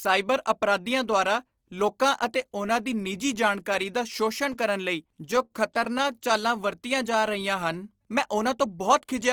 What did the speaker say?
cyber ਅਪਰਾਧੀਆਂ ਦੁਆਰਾ ਲੋਕਾਂ ਅਤੇ ਉਨ੍ਹਾਂ ਦੀ ਨਿੱਜੀ ਜਾਣਕਾਰੀ ਦਾ ਸ਼ੋਸ਼ਣ ਕਰਨ ਲਈ ਜੋ ਖਤਰਨਾਕ ਚਾਲਾਂ ਵਰਤੀਆਂ ਜਾ ਰਹੀਆਂ ਹਨ, ਮੈਂ ਉਹਨਾਂ ਤੋਂ ਬਹੁਤ ਖਿਝਿਆ